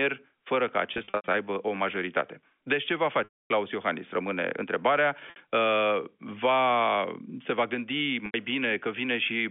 fără ca acesta să aibă o majoritate. Deci ce va face Claus Iohannis? Rămâne întrebarea. Uh, va, se va gândi mai bine că vine și